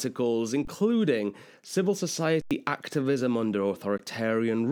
articles, including Civil Society Activism Under Authoritarian